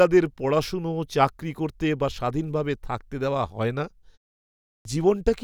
মহিলাদের পড়াশোনা, চাকরি করতে বা স্বাধীনভাবে থাকতে দেওয়া হয় না, জীবনটা কী